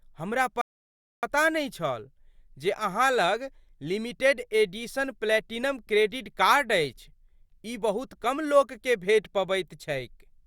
! हमरा पता नहि छल जे अहाँ लग limited edition platinum credit card अछि। ई बहुत कम लोककेँ भेटि पबैत छैक।